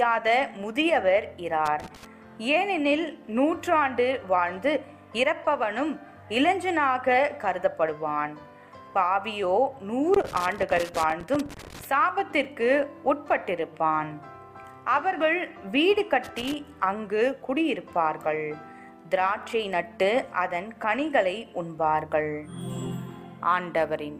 செய்யாத முதியவர் இரார் ஏனெனில் நூற்றாண்டு வாழ்ந்து இறப்பவனும் இளைஞனாக கருதப்படுவான் பாவியோ நூறு ஆண்டுகள் வாழ்ந்தும் சாபத்திற்கு உட்பட்டிருப்பான் அவர்கள் வீடு கட்டி அங்கு குடியிருப்பார்கள் திராட்சை நட்டு அதன் கனிகளை உண்பார்கள் ஆண்டவரின்